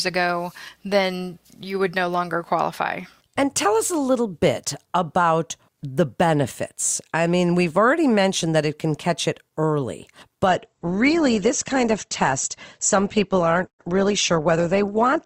ago, then you would no longer qualify. And tell us a little bit about the benefits. I mean, we've already mentioned that it can catch it early, but really, this kind of test, some people aren't really sure whether they want